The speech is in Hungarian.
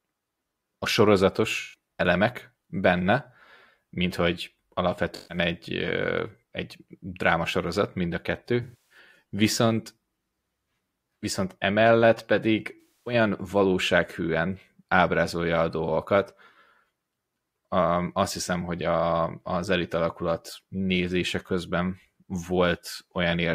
a sorozatos elemek benne, mint hogy alapvetően egy, egy drámasorozat, mind a kettő, viszont viszont emellett pedig olyan valósághűen ábrázolja a dolgokat, azt hiszem, hogy a, az elit alakulat nézése közben volt olyan